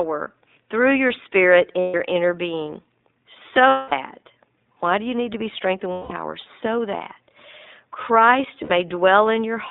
through your spirit and your inner being, so that, why do you need to be strengthened power? So that Christ may dwell in your